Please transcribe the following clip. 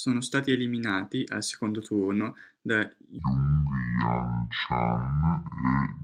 Sono stati eliminati al secondo turno da Yung-Jan Chan e John